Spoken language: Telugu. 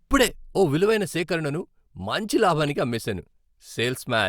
ఇప్పుడే ఓ విలువైన సేకరణను మంచి లాభానికి అమ్మేశాను. Sales man